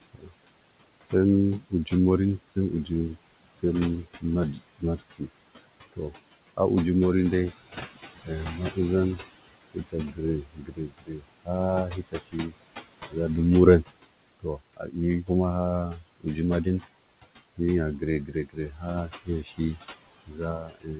Sɚn uji morin sɚn sɚn uji sɚn madɨ kɨn a uji morin dai hɨcha nzan hɨcha gɨrɚ gɨrɚ gɨrɚ ha hɨcha shi gadi murɚ ma ui adin hɨnya geri gari ha hɨnya shi dzaa